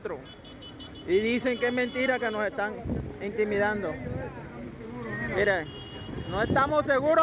Y dicen que es mentira que nos están intimidando. Mira, no estamos seguros